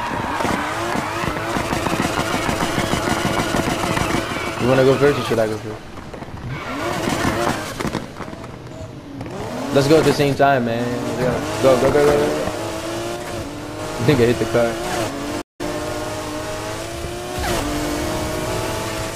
You wanna go first or should I go first? Let's go at the same time, man. Go, go, go, go, go. I think I hit the car.